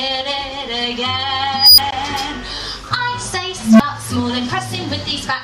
did it again. I say start small and pressing with these facts.